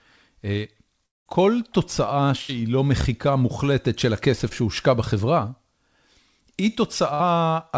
אה, כל תוצאה שהיא לא מחיקה מוחלטת של הכסף שהושקע בחברה, היא תוצאה